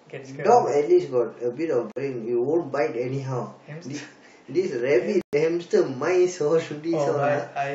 dog at least got a bit of brain it won't bite anyhow th~ this rabbit hamster mice all this all ah